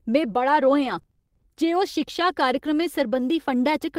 में बड़ा रोहें आं जे ओह् शिक्षा कार्यक्रमें सरबंधी फंडै च